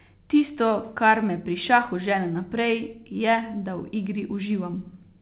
Tisto, kar me pri šahu žene naprej, je, da v igri uživam.